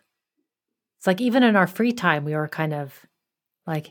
It's like even in our free time we were kind of like,